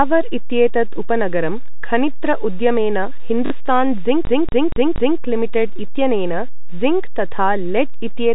ज़ावर् इत्येतत् उपनगरं खनित्र उद्यमेन हिन्दुस्तान् ज़िङ्क् लिमिटेड् इत्यनेन जिङ्क् तथा लेड्